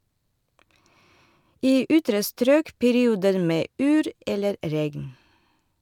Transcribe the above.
I ytre strøk perioder med yr eller regn.